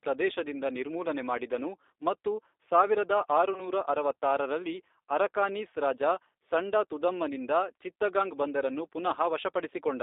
ಪ್ರದೇಶದಿಂದ ನಿರ್ಮೂಲನೆ ಮಾಡಿದನು ಮತ್ತು ಸಾವಿರದ ಆರುನೂರ ಅರವತ್ತಾರರಲ್ಲಿ, ಅರಕಾನೀಸ್ ರಾಜ ಸಂಡಾ ತುದಮ್ಮನಿಂದ ಚಿತ್ತಗಾಂಗ್ ಬಂದರನ್ನು ಪುನಃ ವಶಪಡಿಸಿಕೊಂಡನು.